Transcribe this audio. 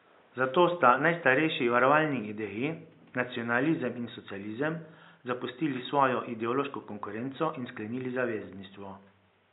Zato sta najstarejši varovalni ideji, nacionalizem in socializem, zapustili svojo ideološko konkurenco in sklenili zavezništvo.